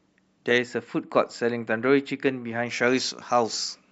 there is a food court selling Tandoori Chicken behind Sharif's house